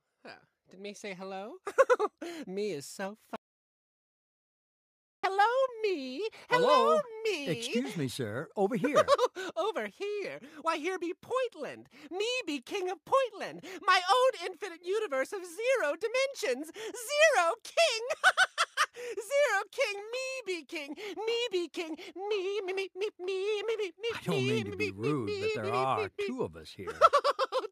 did me say hello? Me is so Hello, me. Hello, me. Excuse me, sir. Over here. Over here. Why here be Pointland. Me be king of Pointland. My own infinite universe of zero dimensions. Zero king be king, me be king, me, me, me, me, me, me, me, me. I don't mean to be rude, but there are two of us here.